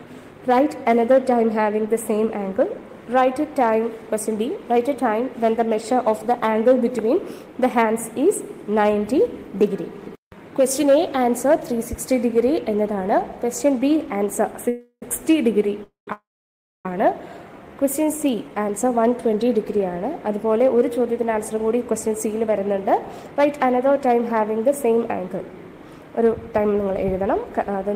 write another time having the same angle write a time question D write a time when the measure of the angle between the hands is 90 degrees. Question A answer three sixty degree എന്നതാണ് question B answer sixty degree ആണ് question C answer one twenty degree ആണ് അതുപോലെ ഒരു ചോദ്യത്തിൻ്റെ ആൻസറും കൂടി question സിയിൽ വരുന്നുണ്ട് right another time having the same angle ഒരു ടൈം നിങ്ങൾ എഴുതണം അത്